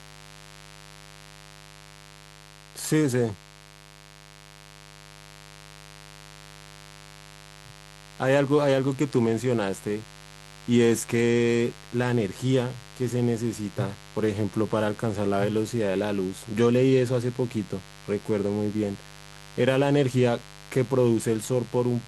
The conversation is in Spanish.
sí, sí. Hay algo, hay algo que tú mencionaste Y es que la energía que se necesita, por ejemplo, para alcanzar la velocidad de la luz, yo leí eso hace poquito, recuerdo muy bien, era la energía que produce el Sol por un